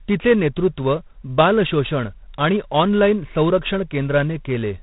तिचे नेतृत्व बाल शोषण आणि ऑनलाइन संरक्षण केंद्राने केले.